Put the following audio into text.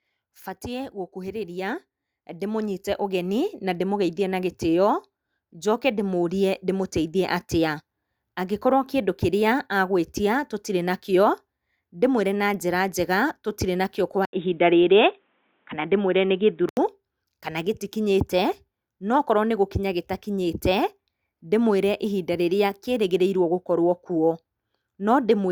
Batiĩ gũkuhĩrĩria, ndĩmũnyite ũgeni, na ndĩmũgeithie na gĩtĩyo, njoke ndĩmũrie ndĩmũteithia atĩa, angĩkorwo kĩndũ kĩrĩa agũĩtia tũtirĩ nakĩo, ndĩmũĩre na njĩra njega, tũtirĩ nakĩo kwa ihinda rĩrĩ, kana ndĩmwĩre nĩ gĩthuru, kana gĩtikinyĩte, nokoro nĩ gũkinya gĩtakinyĩte, ndĩmwĩre ihinda rĩrĩa kĩrĩgĩrĩirwo gũkorwo kuo, no ndĩmwĩre